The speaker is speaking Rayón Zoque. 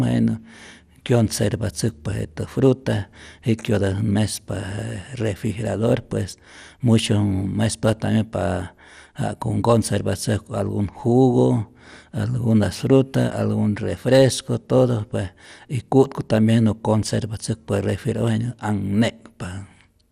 jenä kyonservatzäkpa jetä fruta, jitkyotatät mespa je refrigerador, pues mucho mespatät tambien pa ja'ku nconservatzäjku algun jugo, alguna fruta, algun refresco, todo pues y ku'tku tambien lo conservatzäkpa refrigera'ojmä jenä anhne'kpa.